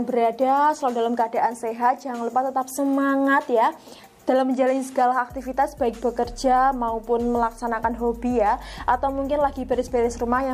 berada, selalu dalam keadaan sehat. Jangan lupa tetap semangat ya dalam menjalani segala aktivitas baik bekerja maupun melaksanakan hobi ya atau mungkin lagi beres-beres rumah yang